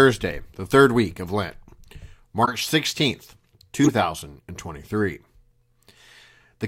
Thursday, the third week of Lent, March 16th, 2023. The